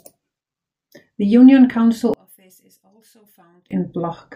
The Union Council Office is also found in Block